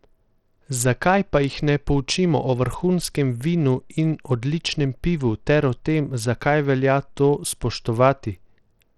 Zakaj pa jih ne poučimo o vrhunskem vinu in odličnem pivu ter o tem, zakaj velja to spoštovati?